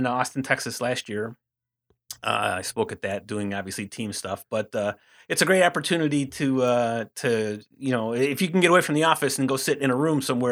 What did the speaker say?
austin texas last year uh, I spoke at that, doing obviously team stuff, but uh, it's a great opportunity to uh, to you know if you can get away from the office and go sit in a room somewhere